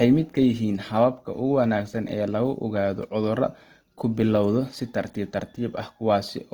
mid yihiin hababka ugu wanaagsan ee lagu ogaado cudurro ku bilowda si tartiib tartiib ah, kuwaas